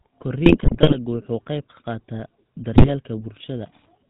Koriinka dalaggu wuxuu ka qayb qaataa daryeelka bulshada.